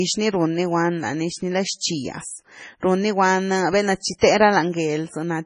ni run ni guand la ni, nicka txigyas, runi guand velna tchi te ra lany gel, za